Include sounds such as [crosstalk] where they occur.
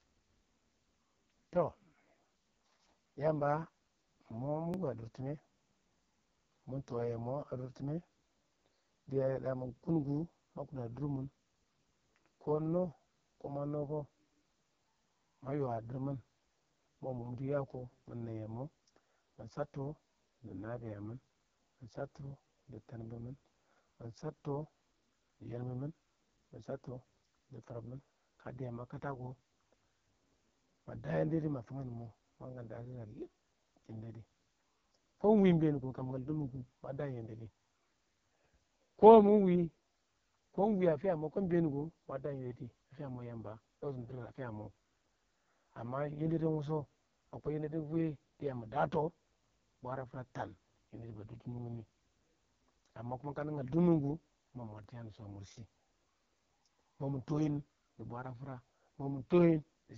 To Yamba mɔ mɪ wa dʊrtɪmɛ ma tsyan mʊ a dʊrtɪmɛ dɪya kamɪ kʊn kʊ na durmin kɪ iɪng nɔ kʊ ma nabs kɪ ma yɪ a dirrmin mʊ mɪ wubtu yaks mɪ neiɪyɛ mʊ mɪ chabtɔ dɪ nabiyang mɪn, mɪ chabtɔ dɪ tɛnbʊn mɪn mɪ chabtɔ dɪ yenbun mɪn mɪ chabtɔ dɪ farbi mɪn. kə dɪya ma kata kɪ ma da yen dedi ma kata kɪ ma da yendedi ma fangɪn mʊ mang kwaan da kinsha lib yendedi kʊ ɪn iɪng been kʊ kamɪ ngal dʊn mɪn kʊ ma daam yended kɪ mɪ wɪɪn kɪ iɪng wa fɪya mɪ kɪ banguyi kʊ ma daam yended a fɪya mɪ Yamba mɪ yistin dɪrr a fɪya ma [unintelligible] iɪng wushu [unintelligible] wɪɪn dɪya mɪ dats bwarafura a taan yendadi ba dubdɔ nungi mɪ [unintelligible] dung mɪ kʊ mʊ mɪ mangs yaam dɪ sha a mursh. mʊ mɪ tɔ nɪ dɪ bwarafura mʊ mɪ tɪn nɪ dɪ